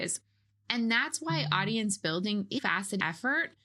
And that's why mm-hmm. audience building multifaceted effort